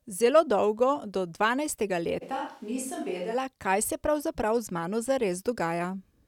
Zelo dolgo, do dvanajstega leta, nisem vedela kaj se pravzaprav z mano zares dogaja.